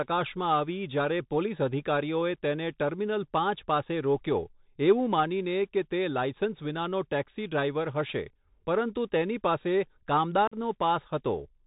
પ્રકાશમાં આવી જ્યારે પોલીસ અધિકારીઓએ તેને ટર્મિનલ પાંચ પાસે રોક્યો, એવું માનીને કે તે લાઇસન્સ વિનાનો ટેક્સી ડ્રાઈવર હશે, પરંતુ તેની પાસે કામદારનો પાસ હતો.